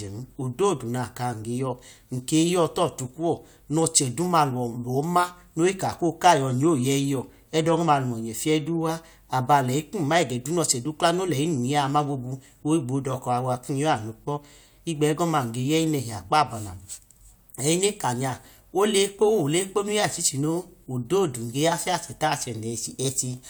ododu nakaa nge yọ, nke iyọ tọtu kuọ nọchẹ dum lu̱wọ lọna noyi ka ko kayi! Onyẹ yẹ yi yọ ẹdẹ ogọma lum-mọnyẹ fiyẹ dua aba leyi kum ma ega nọchẹ duma leyi num ya ma bobu oyi gbo doka kun yo anu kpọ, ngbo ogọma njoyẹyi ne hi akepabama. Eyi nka nya owelpo lekpomu ya ichichine ododu nge ya fiyacheta achẹnẹ ẹchi.